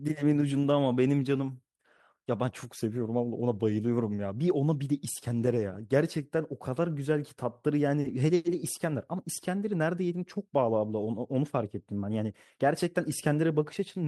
dilimin ucunda ama benim canım Ya ben çok seviyorum abla ona bayılıyorum ya. Bir ona bir de İskender'e ya. Gerçekten o kadar güzel ki tatları yani hele hele İskender. Ama İskender'i nerede yediğim çok bağlı abla onu, onu fark ettim ben. Yani gerçekten İskender'e bakış açın